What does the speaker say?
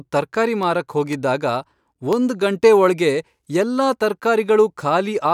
ತರ್ಕಾರಿ ಮಾರಕ್ ಹೋಗಿದ್ದಾಗ ಒಂದ್ ಗಂಟೆ ಒಳ್ಗೇ ಎಲ್ಲ ತರ್ಕಾರಿಗಳೂ ಖಾಲಿ